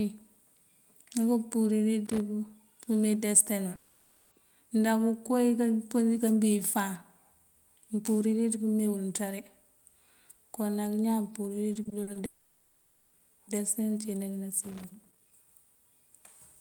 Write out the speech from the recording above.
nako purirëţ pëmee desëteŋ nul ndah ukoowí nënkambí wí fáan mëmpurir pëmel wul nţari. Kon nak ñaan purir pëdoolan Desëteŋ cína dí nasiyën baţí.